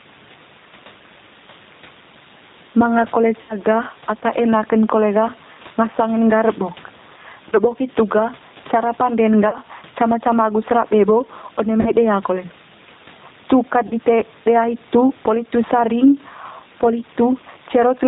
Manga kole gah ata enak'n kole gah ngasang'n gah rebok. Rebok hitu gah cara pande'n gah cama cama agu serabe bo one mai dea kole. Tuk kat lite dea hitu poli hitu saring poli hitu cero